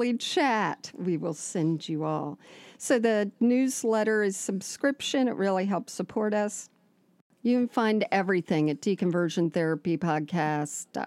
chat we will send you all. So the newsletter is subscription, it really helps support us. You can find everything at deconversiontherapypodcast.com